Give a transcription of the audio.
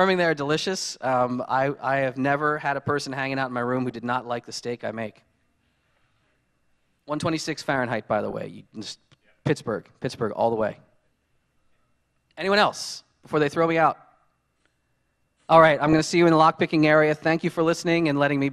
they're delicious. Um, I, I have never had a person hanging out in my room who did not like the steak I make. 126 Fahrenheit, by the way. You, just, Pittsburgh, Pittsburgh, all the way. Anyone else before they throw me out? All right, I'm going to see you in the lockpicking area. Thank you for listening and letting me